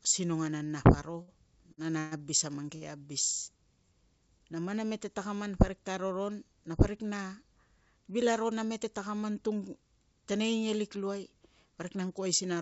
sinong ananap aro na, na abis a mang ke abis. Na man a mete takaman parik ka roron, na parik na vil aro na mete takaman tung tenei ngelik luai, parik na angkuai si na